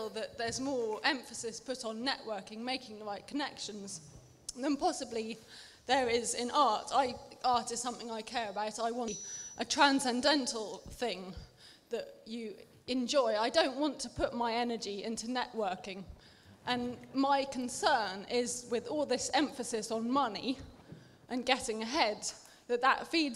that there's more emphasis put on networking, making the right connections, than possibly there is in art. I, art is something I care about. I want be a transcendental thing that you enjoy. I don't want to put my energy into networking and my concern is with all this emphasis on money and getting ahead, that that feeds